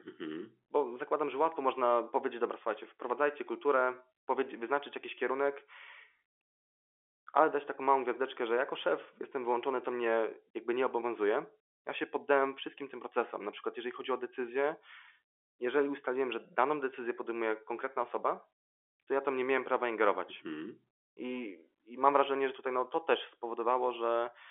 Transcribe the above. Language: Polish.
Mhm. Bo zakładam, że łatwo można powiedzieć, dobra, słuchajcie, wprowadzajcie kulturę, wyznaczyć jakiś kierunek, ale dać taką małą gwiazdeczkę, że jako szef jestem wyłączony, to mnie jakby nie obowiązuje. Ja się poddałem wszystkim tym procesom, na przykład jeżeli chodzi o decyzję, jeżeli ustaliłem, że daną decyzję podejmuje konkretna osoba, to ja tam nie miałem prawa ingerować. Mhm. I, I, mam wrażenie, że tutaj no, to też spowodowało, że